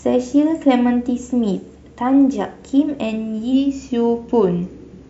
Cecil Clementi Smith Tan Jiak Kim and Yee Siew Pun